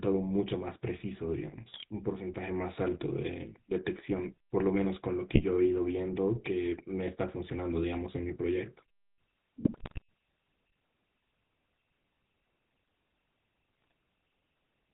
mucho más preciso, digamos, un porcentaje más alto de detección, por lo menos con lo que yo he ido viendo que me está funcionando, digamos, en mi proyecto.